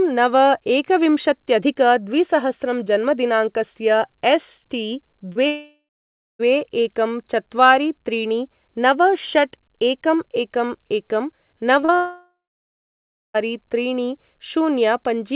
नव एकविंशत्यधिक द्विसहस्रं जन्मदिनाङ्कस्य एस् टि द्वे द्वे एकं चत्वारि त्रीणि नव षट् एकं एकं एकं नव चत्वारि त्रीणि शून्य